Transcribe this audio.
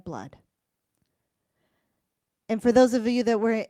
blood. And for those of you that were